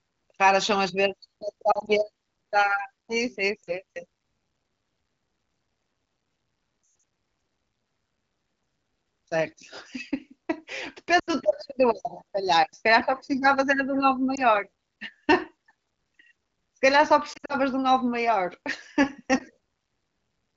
Raras são as vezes que realmente dá- Sim, sim, sim, certo. Depende do tamanho do ovo, se calhar. Se calhar só precisavas era de um alvo maior. Se calhar só precisavas de um alvo maior.